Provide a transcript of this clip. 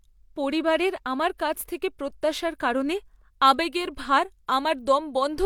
পরিবারের আমার কাছ থেকে প্রত্যাশার কারণে আবেগের ভার আমার দম বন্ধ